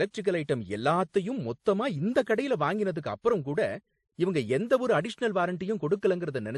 electrical item எல்லாத்தையும் மொத்தமா இந்தக் கடையில வாங்கினதுக்கு அப்பறம் கூட இவங்க எந்த ஒரு அடிஷனல் வாரண்டியும் கொடுக்கலங்கறத